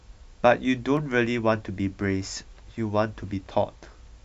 but you don't really want to be braced you want to be taut